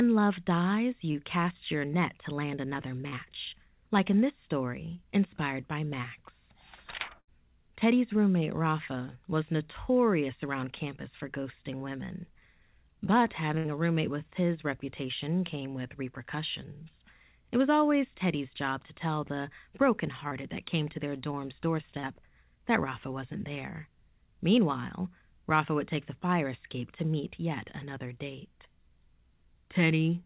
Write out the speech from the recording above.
love dies, you cast your net to land another match. Like in this story, inspired by Max. Teddy's roommate, Rafa, was notorious around campus for ghosting women. But having a roommate with his reputation came with repercussions. It was always Teddy's job to tell the broken-hearted that came to their dorm's doorstep that Rafa wasn't there. Meanwhile, Rafa would take the fire escape to meet yet another date. Teddy,